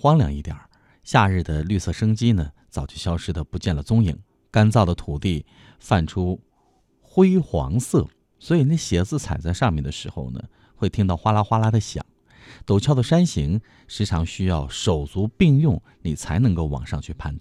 荒凉一点儿；夏日的绿色生机呢，早就消失得不见了踪影，干燥的土地泛出灰黄色，所以那鞋子踩在上面的时候呢。会听到哗啦哗啦的响，陡峭的山行时常需要手足并用，你才能够往上去攀